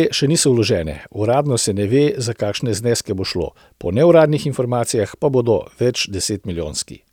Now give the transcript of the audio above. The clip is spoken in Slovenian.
še niso vložene, uradno se ne ve, za kakšne zneske bo šlo, po neuradnih informacijah pa bodo večdesetmilijonski.